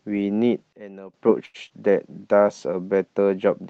we need an approach that does a better job